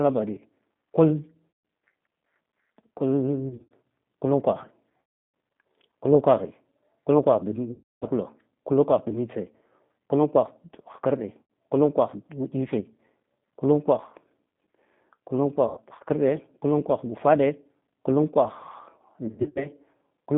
vaskimbaɗe kul kul kul unkwakh kul unkwaghe kul unkwah “digi"-kitakulo kul unkwaku d mitse kul unkwatah khkarɗe kul unkwakh d uɗife, kul unkwakh, kul unkwakh d khkarɗe kul unkwakh d ufade, kul unkwakh d thaɓe, k ul